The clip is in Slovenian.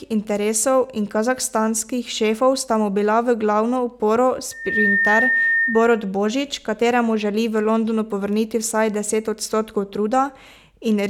interesov in kazahstanskih šefov sta mu bila v glavno oporo sprinter Borut Božič, kateremu želi v Londonu povrniti vsaj deset odstotkov truda, in